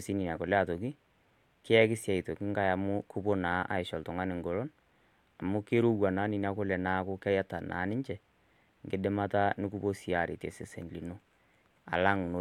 sii nena kule aitoki, kiaki naa asioki enkai amu kepuoi naa ayaki oltunng'ani oltung'ani eng'olon, amu keirouwa naa kuna kule , neaku keata naa ninche, enkidimata nekipuo sii arettie osesen lino, alang' naa